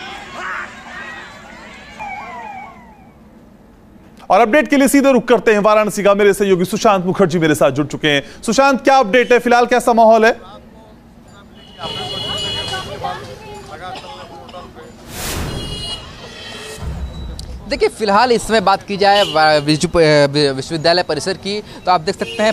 और अपडेट के लिए सीधे रुक करते हैं वाराणसी का मेरे सहयोगी सुशांत मुखर्जी मेरे साथ जुड़ चुके हैं सुशांत क्या अपडेट है फिलहाल कैसा माहौल है देखिए फिलहाल इसमें बात की जाए विश्वविद्यालय परिसर की तो आप देख सकते हैं